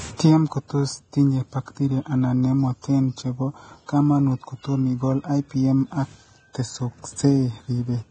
tiem ko tos tinyei baktiria anan nematode che bo kamanuut kotom igol IPM ak tesoksei riibet